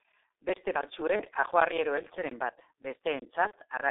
Beste batzuek ajoarriero eltzeren bat, besteentzat haragi